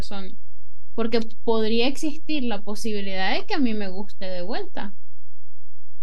persona, porque podría existir la posibilidad de que a mí me guste de vuelta.